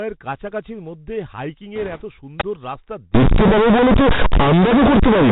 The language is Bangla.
কাছাকাছির মধ্যে হাইকিংয়ের এত সুন্দর রাস্তা দেখতে পাবো বলে তো আন্দাজও করতে করিনি!